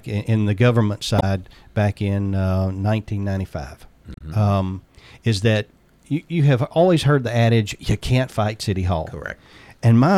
in, the government side back in uh, 1995 mm-hmm. um, is that you, you have always heard the adage, you can't fight City Hall. Correct. And my